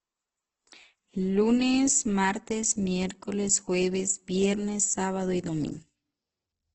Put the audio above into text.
lunes, martes, miércoles, jueves, viernes, sábado y domingo.